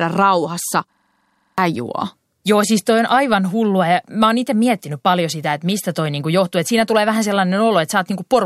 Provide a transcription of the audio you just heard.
rauhassa, sä juo. Joo, siis toi on aivan hullua ja mä oon itse miettinyt paljon sitä, että mistä toi niinku johtuu. Että siinä tulee vähän sellainen olo, että sä oot niinku